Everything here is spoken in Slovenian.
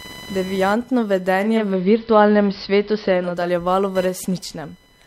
Deviantno vedenje v virtualnem svetu se je nadaljevalo v resničnem.